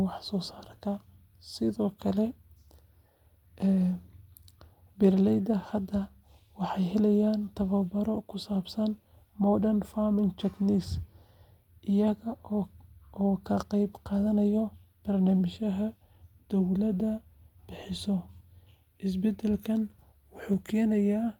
wax-soo-saarka. Sidoo kale, beeraleyda hadda waxay helayaan tababaro ku saabsan modern farming techniques iyaga oo ka qayb qaadanaya barnaamijyada dowladdu bixiso. Isbeddelkan wuxuu keenay